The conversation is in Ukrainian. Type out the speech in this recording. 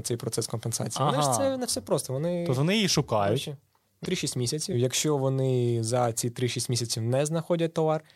цей процес компенсації. Ага. Але ж це не все просто. Вони... То тобто вони її шукають. Так, 3-6 місяців. Якщо вони за ці 3-6 місяців не знаходять товар,